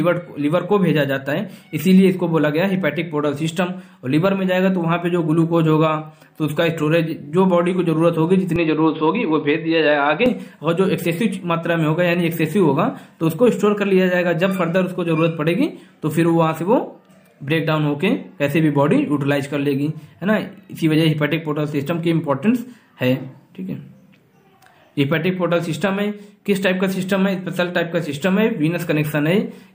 liver liver को भेजा जाता है इसीलिए इसको बोला गया हिपैटिक पोडल सिस्टम और लीवर में जाएगा तो वहाँ पे जो ग्लूकोज होगा तो उसका स्टोरेज जो बॉडी को ज़रूरत होगी जितनी ज़रूरत होगी वो भेज दिया जाएगा आगे और जो एक्सेसिव मात्रा में होगा यानी एक्सेसिव होगा तो उसको स्टोर कर लिया जाएगा जब फर्दर उसको ज़रूरत पड़ेगी तो फिर वहाँ से वो ब्रेक डाउन होकर कैसे भी बॉडी यूटिलाइज कर लेगी है ना इसी वजह हिपैटिक पोर्टल सिस्टम की इंपॉर्टेंस है ठीक है इपेटिक पोर्टल सिस्टम है किस टाइप का सिस्टम है स्पेशल टाइप का सिस्टम है वीनस कनेक्शन है